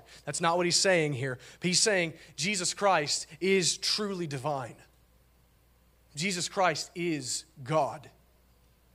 That's not what he's saying here. he's saying Jesus Christ is truly divine. Jesus Christ is God.